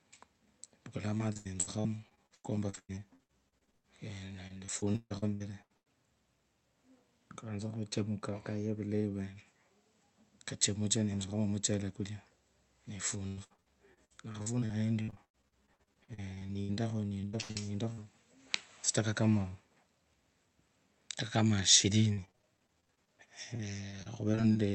notsukhamo fukombe funee ofunishekho vulayi kwenee nikwakhanza khuchele kulia nee nindakho nindakhe nindakhoo tsidaka kamaa kama shirini eeeh khuvereeo nendee